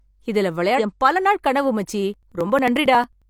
இதுல என் பல நாள் கனவு, மச்சி. ரொம்ப நன்றி டா.